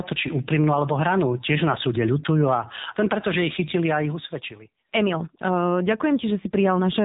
to, či úprimnú alebo hranú. Tiež na súde ľutujú a len preto, že ich chytili a ich usvedčili. Emil, e, ďakujem ti, že si prijal naše